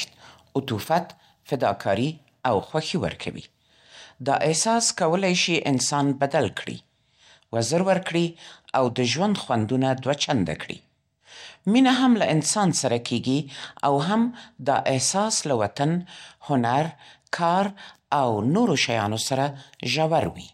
عطوفت، فداکاري او خوښي ورکوي. دا احساس کولی شي انسان بدل کړي، وزر ورکړي، او د ژوند خوندونه دوه چنده کړي. مینه هم له انسان سره کېږي او هم دا احساس له وطن، هنر، کار او نورو شیانو سره ژور وي.